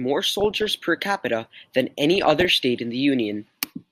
more soldiers per-capita than any other state in the Union.